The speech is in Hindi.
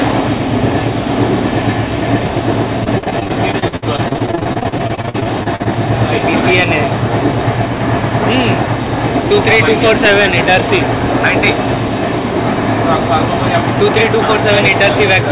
TCN है hmm two three two four seven एटर C ninety two three two four seven एटर सी वैक